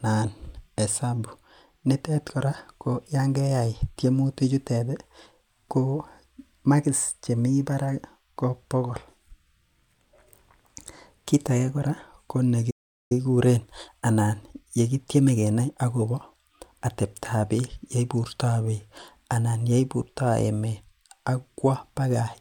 anan esabu. nitet kora Yoon keyai tiemutik chutet ih makis chemi barak ih ko bokol. Kit age kora ko nekikuren anan yekitemie kenai akobo ateb tab bik, yeibur tah bik anan yeiburto emet akwo baga